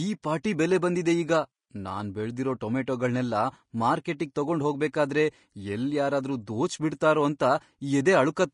ಈ ಪಾಟಿ ಬೆಲೆ ಬಂದಿದೆ ಈಗ, ನಾನ್ ಬೆಳ್ದಿರೋ ಟೊಮೆಟೋಗಳ್ನೆಲ್ಲ ಮಾರ್ಕೆಟ್ಟಿಗ್ ತಗೊಂಡ್ ಹೋಗ್ಬೇಕಾದ್ರೆ ಎಲ್ಲ್ ಯಾರಾದ್ರೂ ದೋಚ್ಬಿಡ್ತಾರೋ ಅಂತ ಎದೆ ಅಳುಕತ್ತೆ.